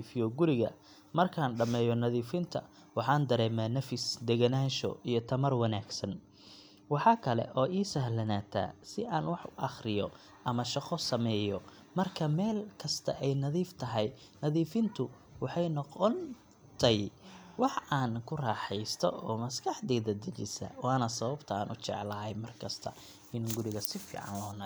nadiifiyo guriga. Markaan dhammeeyo nadiifinta, waxaan dareemaa nafis, degganaansho, iyo tamar wanaagsan. Waxa kale oo ii sahlanaata in aan wax akhriyo ama shaqo sameeyo marka meel kasta ay nadiif tahay. Nadiifintu waxay noqotay wax aan ku raaxeysto oo maskaxdayda dejisa, waana sababta aan u jeclahay mar kasta in guriga si fiican loo